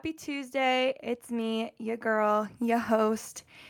Tuesday. It's me, your girl, your host,